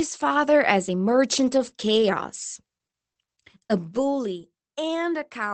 his father as a merchant of chaos, a bully, and a